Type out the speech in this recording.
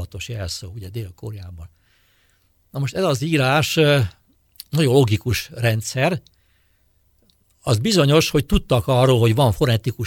divatos jelszó ugye Dél-Koreában. Na most ez az írás nagyon logikus rendszer, az bizonyos, hogy tudtak arról, hogy van fonetikus